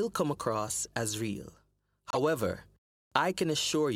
come across as real. However, I can assure